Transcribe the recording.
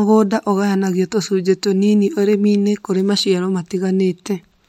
Mũgũnda ũgayanagio tũcunjĩ tũnini ũrĩminĩ kũrĩ maciaro tofauti